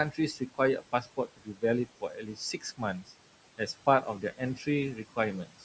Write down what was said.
countries require a passport to be valid for at least six months as part of their entry requirements